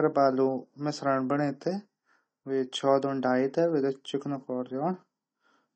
मिश्रण बणै तै वे चोल मा धोरी ते चिकना बणै